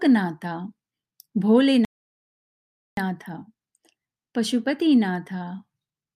Trilokanatha, Bholenatha. Pashupatinath,